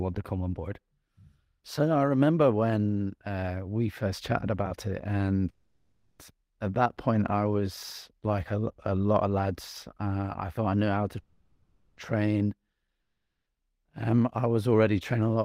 want to come on board? So I remember when uh, we first chatted about it, and at that point, I was like a, a lot of lads. Uh, I thought I knew how to train. Um, I was already training a lot